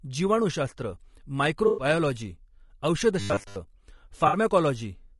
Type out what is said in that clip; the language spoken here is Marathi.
जिवाणूशास्त्र मायक्रोबायाॅलाॅजी, औषधशास्त्र फारमॅकाॅलाॅजी,